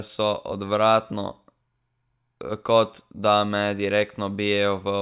so odvratno, kot da me direktno bijejo v